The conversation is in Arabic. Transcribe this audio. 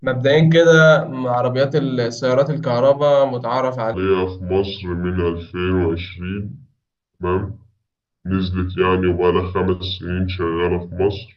مبدئيا كده عربيات السيارات الكهرباء متعارف عليها في مصر من 2020 تمام نزلت يعني وبقالها خمس سنين شغالة في مصر